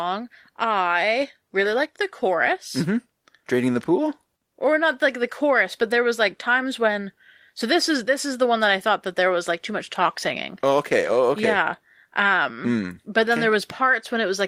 song, I really like the chorus. Mm-hmm. Draining the pool or not like the chorus, but there was like times when. So this is this is the one that I thought that there was like too much talk singing. Oh, okay. Oh, okay. Yeah. Um, mm. but then okay. there was parts when it was like